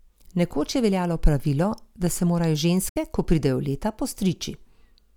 Nekoč je veljalo pravilo, da se morajo ženske, ko pridejo v leta, postriči.